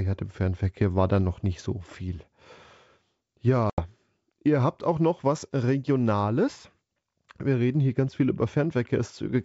im Fernverkehr war da noch nicht so viel. Ja, ihr habt auch noch was Regionales. Wir reden hier ganz viel über Fernverkehrszüge